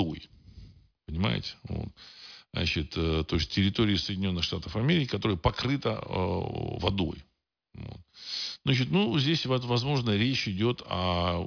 Понимаете? Вот. Значит, э, то есть территория Соединенных Штатов Америки, которая покрыта э, водой. Вот. Значит, ну, здесь, возможно, речь идет о